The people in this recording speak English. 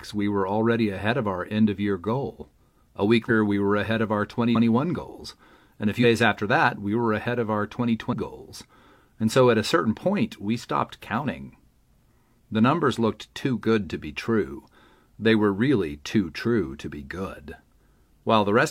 we were already ahead of our end of year goal. A week later, we were ahead of our 2021 goals. And a few days after that, we were ahead of our 2022 goals. And so at a certain point, we stopped counting. The numbers looked too good to be true. They were really too true to be good. While the rest